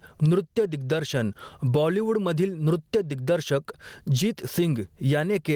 नृत्य दिग्दर्शन बॉलिवूडमधील नृत्य दिग्दर्शक जीत सिंग याने